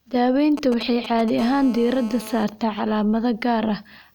Daaweyntu waxay caadi ahaan diiradda saartaa calaamado gaar ah,